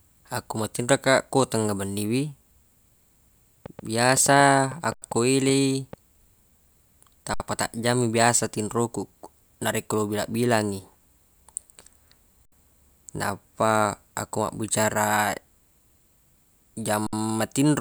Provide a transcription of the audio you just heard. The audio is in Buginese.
akko matinro kaq ko tengnga benni wi biasa akko ele i tappatang jang mi biasa tinro ku narekko ubilang-bilangngi nappa akko mabbicara jang matinro